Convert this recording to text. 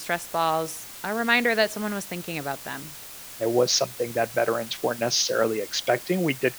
stress balls, a reminder that someone was thinking about them. It was something that veterans weren't necessarily expecting. We did